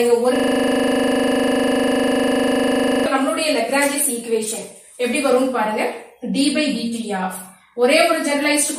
ஒரே நம்னுடைய Lagrange's equation எப்படி வரும் பாருங்க d by dt of ஒரே ஒரு generalized